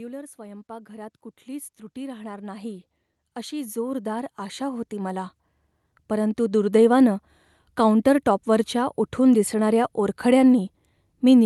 स्वयंपाकघरात कुठलीच त्रुटी राहणार नाही अशी जोरदार आशा होती मला, परंतु दुर्दैवानं काउंटरटॉपवरच्या उठून दिसणाऱ्या ओरखड्यांनी मी